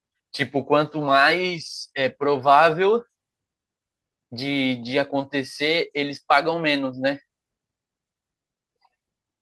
Tipo, quanto mais é provável de, de acontecer, eles pagam menos, né?